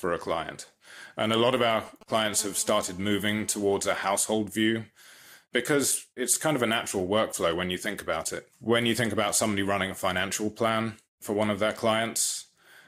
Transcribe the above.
for a client. And a lot of our clients have started moving towards a household view because it's kind of a natural workflow when you think about it. When you think about somebody running a financial plan for one of their clients,